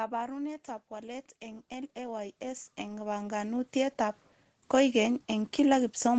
Kabarunetab walet eng LAYS eng banganutietab koykeny eng kila